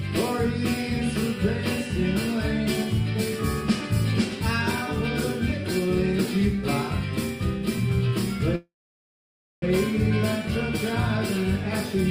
く左